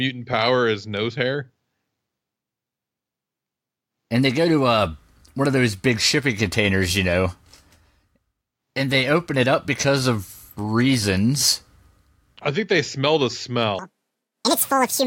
mutant power is nose hair. And they go to uh, one of those big shipping containers, you know, and they open it up because of reasons. I think they smell the smell. And it's full of human